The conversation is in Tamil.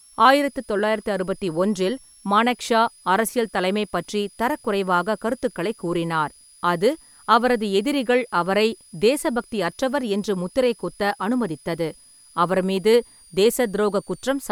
ஆயிரத்து தொள்ளாயிரத்து அறுபத்தொன்றில், மானெக்ஷா அரசியல் தலைமை பற்றி தரக்குறைவாக கருத்துக்களை கூறினார். அது அவரது எதிரிகள் அவரை தேசபக்தி அற்றவர் என்று முத்திரை குத்த அனுமதித்தது. அவர் மீது தேசத்துரோகக் குற்றம்